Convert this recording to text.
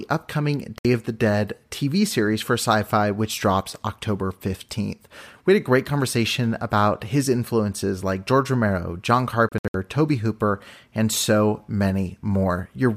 upcoming Day of the Dead TV series for sci fi, which drops October 15th. We had a great conversation about his influences like George Romero, John Carpenter, Tobe Hooper, and so many more. You're